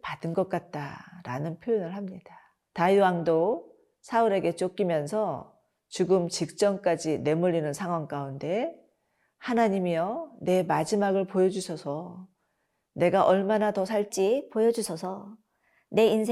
받은 것 같다라는 표현을 합니다. 다윗 왕도 사울에게 쫓기면서 죽음 직전까지 내몰리는 상황 가운데 하나님이여 내 마지막을 보여주셔서 내가 얼마나 더 살지 보여주셔서 내